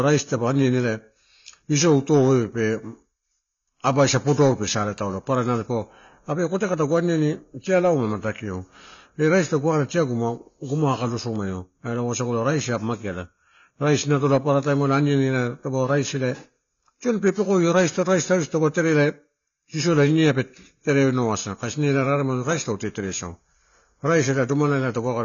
raisi taupe aniani, ela isou ito pe, abasia, podoauru pe saratauna. Papara nalo dipaua apu eh koteka tagu aniani tialao ma dakiau eh raisi tagu ana tiagu ma gomo akalosomainau wasagula aisi na mageala. Raisi nutola paparataim aniani eh taupe raisi tioni pe, pekoia raisi, raisi taupe terea isola ine ai pe tereneo asa, kasi ena raremai raisi tautereasa. Raisi domalai ela taupe kai